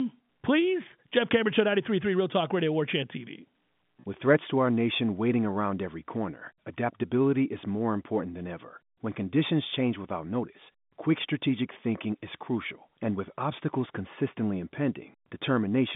Please, Jeff Cameron Show 933 Real Talk Radio War Chant TV. With threats to our nation waiting around every corner, adaptability is more important than ever. When conditions change without notice, quick strategic thinking is crucial, and with obstacles consistently impending, determination